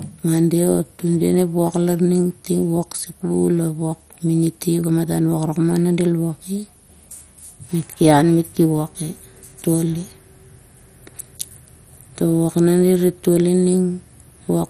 monde oh ep tunde ep lar ning na ep wok sukul oh ep wok komuniti. ep kamatan wok rak moh nah del wok i, met ki han met ki wok i. toh wok nah di re tol i ning wok